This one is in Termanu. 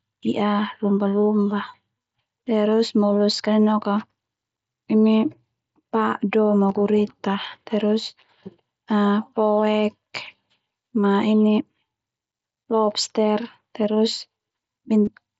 i'ak lumba-lumba. Terus moluska ndia noka pad'o, ma gurita, terus ma poek, ma ini lobster, terus